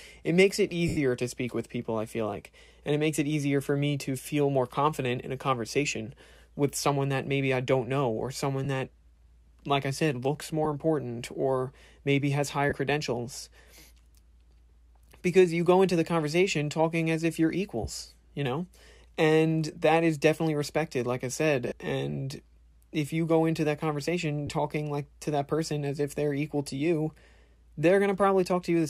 It makes it easier to speak with people, I feel like. And it makes it easier for me to feel more confident in a conversation with someone that maybe I don't know or someone that like I said, looks more important or maybe has higher credentials. Because you go into the conversation talking as if you're equals, you know? And that is definitely respected, like I said. And if you go into that conversation talking like to that person as if they're equal to you, they're going to probably talk to you the